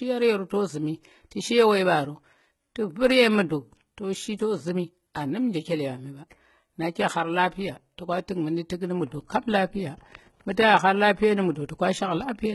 yar yero to zu̱mi tu̱ shi ye wi ɓaro tu̱ vu̱r ye mudlo to shi to zu̱mi aa num nje chele ɓami na kye khar lapiya to ka tu̱k mudi tu̱k mu̱ mudlo kap lapiya mu ta yi khar lapiya nu̱ mudlo ta ka shak lapiya